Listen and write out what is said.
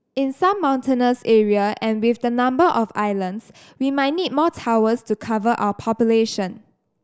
in some mountainous area and with the number of islands we might need more towers to cover our population